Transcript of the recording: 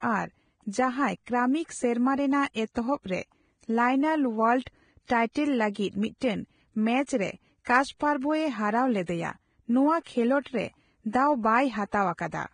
ᱟᱨ ᱡᱟᱦᱟᱸᱭ ᱠᱨᱟᱢᱱᱤᱠ ᱥᱮᱨᱢᱟ ᱨᱮᱱᱟᱜ ᱮᱛᱚᱦᱚᱵ ᱨᱮ ᱞᱟᱭᱱᱟᱞ ᱳᱣᱟᱨᱞᱰ ᱴᱟᱭᱴᱮᱞ ᱞᱟᱹᱜᱤᱫ ᱢᱤᱫᱴᱟᱝ ᱢᱮᱪ ᱨᱮ ᱠᱟᱥᱯᱟᱨᱵᱷ ᱮ ᱦᱟᱨᱟᱣ ᱞᱮᱫᱮᱭᱟ, ᱱᱚᱣᱟ ᱠᱷᱮᱞᱚᱸᱰ ᱨᱮ ᱫᱟᱣ ᱵᱟᱭ ᱵᱟᱭ ᱦᱟᱛᱟᱣ ᱟᱠᱟᱫᱟ ᱾